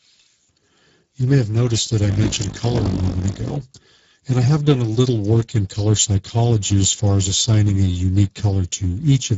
You may have noticed that I mentioned color a moment ago, and I have done a little work in color psychology as far as assigning a unique color to each of